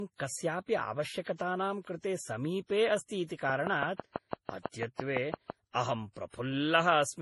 कस्यापि आवश्यकतानां कृते समीपे अस्ति इति कारणात् अद्यत्वे अहं प्रफुल्लः अस्मि।